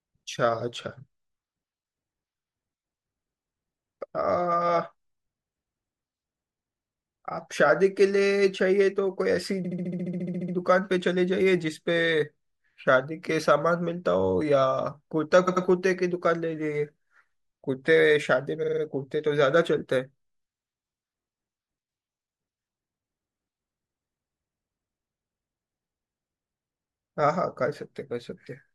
अच्छा अच्छा आ, आप शादी के लिए चाहिए तो कोई ऐसी दुकान पे चले जाइए जिसपे शादी के सामान मिलता हो या कुर्ता कुर्ते की दुकान ले लीजिए कुर्ते शादी में कुर्ते तो ज्यादा चलते हैं हाँ हाँ कर सकते कर सकते